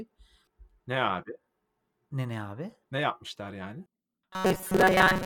Ne abi? Ne ne abi? Ne yapmışlar yani? Hayır sıra yani.